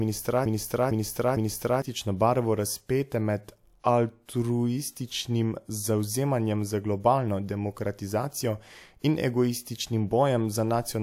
politično barvo razpete med altruističnim zavzemanjem za globalno demokratizacijo in egoističnim bojem za nacionalne